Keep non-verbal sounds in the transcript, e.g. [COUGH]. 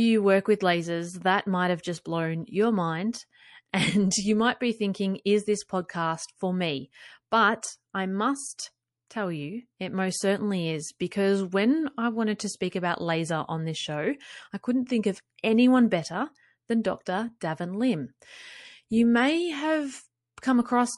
you work with lasers, that might have just blown your mind. [LAUGHS] And you might be thinking, is this podcast for me? But I must tell you, it most certainly is, because when I wanted to speak about laser on this show, I couldn't think of anyone better than Dr. Davin Lim. You may have come across